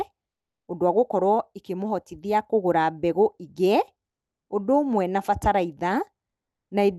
ũndũ agũkorwo ikĩmũhotithia kũgũra mbegu ingĩ, ũndũ ũmwe na bataraitha, na indo